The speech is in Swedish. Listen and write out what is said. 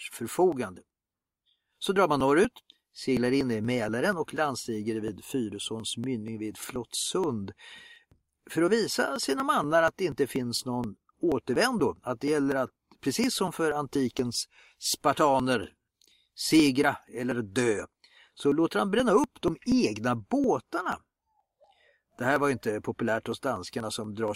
förfogande. Så drar man norrut, seglar in i Mälaren och landstiger vid Fyresåns mynning vid Flottsund för att visa sina mannar att det inte finns någon återvändo, att det gäller att precis som för antikens spartaner segra eller dö så låter han bränna upp de egna båtarna. Det här var inte populärt hos danskarna som drar